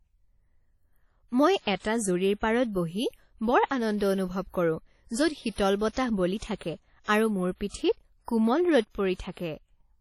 মই এটা জুৰিৰ পাৰত বহি বৰ আনন্দ অনুভৱ কৰো য'ত শীতল বতাহ বলি থাকে আৰু মোৰ পিঠিত কোমল ৰ'দ পৰি থাকে।